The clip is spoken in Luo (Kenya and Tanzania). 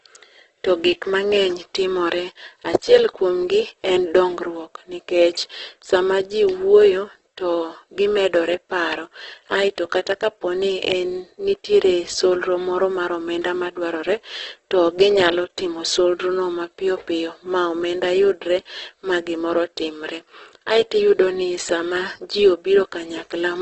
to gik mang'eny timore. Achiel kuomgi en dongruok nikech sama ji wuoyo to gimedore paro. Aeto kata ka po ni nitiere solro moro mar omenda, madwarore to ginyalo timo solro no mapiyo piyo ma omenda yudore ma gimoro timore. Aeto iyudo ni sama ji obiro kanyakla